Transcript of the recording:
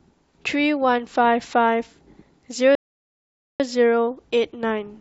three one five five zero zero eight nine